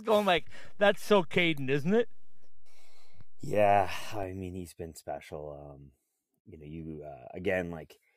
going like, "That's so Caden, isn't it?" Yeah, I mean, he's been special. Um, you know, you uh, again like